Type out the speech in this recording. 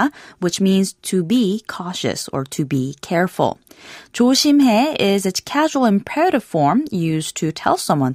which means to be cautious or to be careful. 조심해 is its casual imperative form used to tell someone